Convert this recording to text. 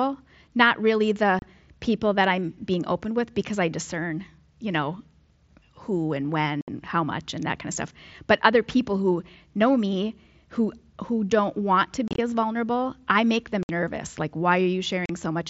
Not really the people that I'm being open with because I discern, you know, who and when and how much and that kind of stuff. But other people who know me, who who don't want to be as vulnerable, I make them nervous. Like, why are you sharing so much